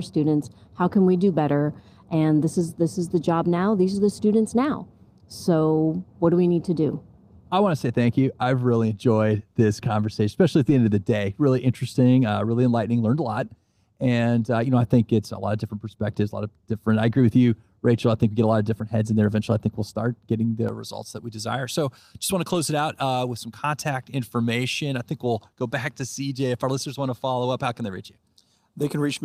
students how can we do better and this is this is the job now these are the students now so what do we need to do I want to say thank you. I've really enjoyed this conversation, especially at the end of the day. Really interesting, uh, really enlightening, learned a lot. And, uh, you know, I think it's a lot of different perspectives, a lot of different. I agree with you. Rachel, I think we get a lot of different heads in there. Eventually, I think we'll start getting the results that we desire. So, just want to close it out uh, with some contact information. I think we'll go back to CJ. If our listeners want to follow up, how can they reach you? They can reach